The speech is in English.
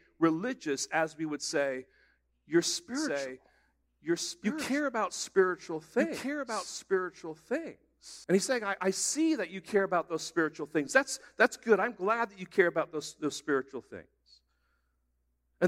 religious as we would say you're spiritual. You care about spiritual things. And he's saying, I, I, see that you care about those spiritual things. That's, that's good. I'm glad that you care about those, those spiritual things. And